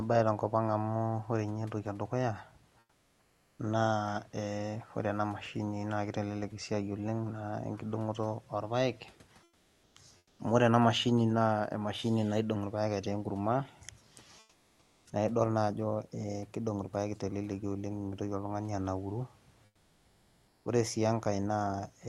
bae tenkop ang'amu ore ninye entoki edukuya, naa ee ore ena mashini naa kitelelk esiai oleng.aa enkidong'oto oorpaek, amu ore ena mashini naa emashini naidong' irpaek aitaa enkurma. naa idol naa ajo kidong irpaek teleleki oleng mitoki oltungani anauru, ore sii enkae